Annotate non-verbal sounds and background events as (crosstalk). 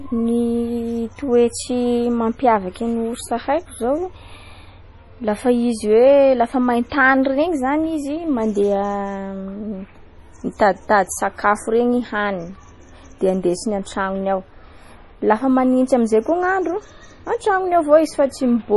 Ny toetsy mampiavaky ny ours haiko zao, lafa izy hoe lafa main-tany regny zany izy mandeha (hesitation) mitaditady sakafo regny haniny. De andesiny an-tragnony ao. Laha manintsy am’izay koa gn'andro, an-tragnony avao izy fa tsy miboaky.